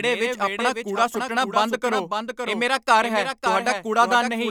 ਮੇਰੇ ਵਿਹੜੇ ਵਿੱਚ ਆਪਣਾ ਕੂੜਾ ਸੁੱਟਣਾ ਬੰਦ ਕਰੋ। ਇਹ ਮੇਰਾ ਘਰ ਹੈ, ਤੁਹਾਡਾ